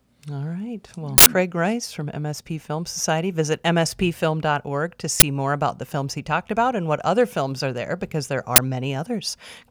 All right. Well, yeah. Craig Rice from MSP Film Society. Visit MSPFilm.org to see more about the films he talked about and what other films are there because there are many others.